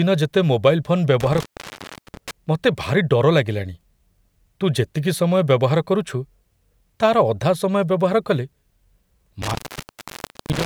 ଦିନ ଯେତେ mobile phone ବ୍ୟବହାର ମତେ ଭାରି ଡର ଲାଗିଲାଣି । ତୁ ଯେତିକି ସମୟ ବ୍ୟବହାର କରୁଛୁ , ତା'ର ଅଧା ସମୟ ବ୍ୟବହାର କଲେ କମିଯାଉଛି